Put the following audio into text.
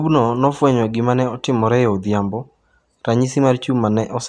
grupno nofwenyo gima ne otimore e odhiambo, ranyisi mar chuma ne